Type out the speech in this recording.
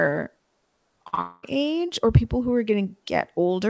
our age or people who are going to get older